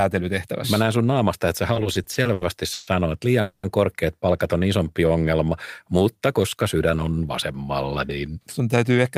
säätelytehtävässä. Mä näen sun naamasta, että sä halusit selvästi sanoa, että liian korkeat palkat on isompi ongelma, mutta koska sydän on vasemmalla, niin... Sun täytyy ehkä